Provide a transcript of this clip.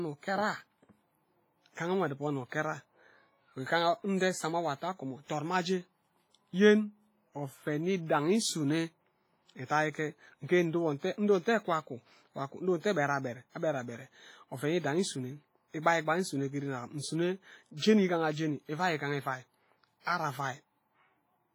onno uked arh igaha nwo edibe onno uked arh igaha nde isen mma awo itah akumo dot mma aje yen oven nwi idangi nsume nghe ndo wo ate ndo wo ate kwa aku kwa aku ndo wo ate gbere agbere agbere even nwi idangi nsune igbai nsune ghe agim jeni igaha jeni ivai igaha ivai ari avai